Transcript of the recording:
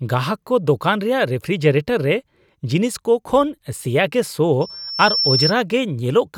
ᱜᱟᱦᱟᱠ ᱠᱚ ᱫᱚᱠᱟᱱ ᱨᱮᱭᱟᱜ ᱨᱮᱯᱷᱨᱤᱡᱟᱨᱮᱴᱚᱨ ᱨᱮ ᱡᱤᱱᱤᱥᱠᱚ ᱠᱚ ᱠᱷᱚᱱ ᱥᱮᱭᱟ ᱜᱮ ᱥᱚ ᱟᱨ ᱚᱡᱽᱨᱟ ᱜᱮ ᱧᱮᱞᱚᱜ